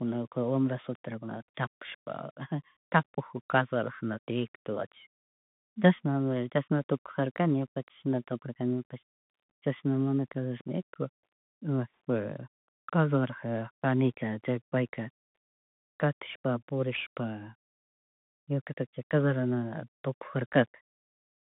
mushukunaka, wambra solterakunata chapashpa tapug kasharanak tiyak chasna, chasnna tukujarkani, ñuka chashna tukurkani, chashna mana kasharikushpanekukpi ima kasharajarkani chay payka, katishpa, purishpa, ñukata kasharanta tukujarka.